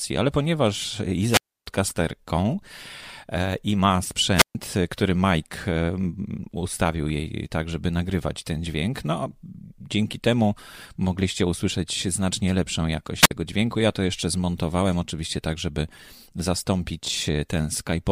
ale ponieważ Iza podcasterką, E, i ma sprzęt, e, który Mike e, ustawił jej tak, żeby nagrywać ten dźwięk. No, dzięki temu mogliście usłyszeć znacznie lepszą jakość tego dźwięku. Ja to jeszcze zmontowałem, oczywiście, tak, żeby zastąpić ten skype'owy